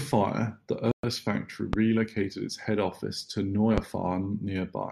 fire, the Erlus factory relocated its head office to Neufahrn nearby.